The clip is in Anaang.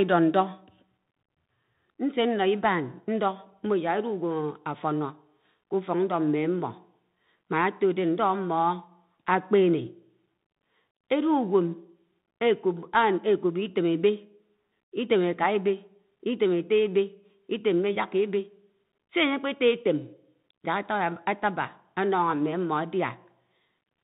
ìdo ṉdo nsé ṉno ibán ṉdo m̃bo yák elú úgwem afo̱no, ké u̱fok ṉdó mme mmo mán átode ṉdo am̃mo ákpene elú ugwem ekóbo itém ebé, itém eká ebé, item ette ebéhi itém mme ejàkà ebéhi, sé ánye ákpe tétém ják atábá a̱no mmo ediã,